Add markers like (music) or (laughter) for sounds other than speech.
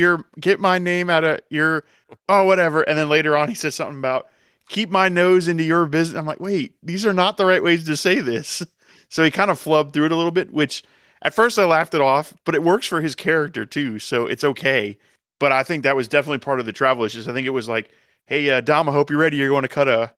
your get my name out of your oh whatever. And then later on, he says something about keep my nose into your business. I'm like, wait, these are not the right ways to say this. (laughs) So he kind of flubbed through it a little bit, which at first I laughed it off, but it works for his character too, so it's okay. But I think that was definitely part of the travel issues. I think it was like, hey, uh, Dom, I hope you're ready. You're going to cut a